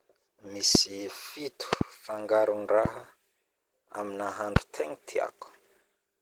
Misy fito fangarondraha amin'ny ahandro tegna tiako